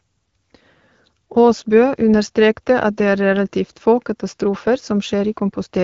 Aasbø understrekte at det er relativt få katastrofer som skjer i